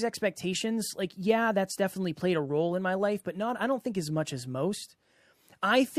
expectations like yeah, that's definitely played a role in my life, but not I don't think as much as most. I think